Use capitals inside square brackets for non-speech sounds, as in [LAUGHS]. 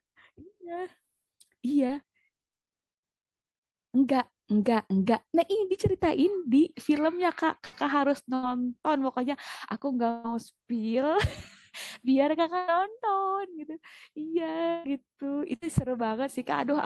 Iya, iya. Enggak, enggak, enggak. Nah, ini diceritain di filmnya, Kak. Kakak harus nonton. Pokoknya aku nggak mau spill [LAUGHS] biar kakak nonton gitu. Iya, gitu. Itu seru banget sih, Kak. Aduh,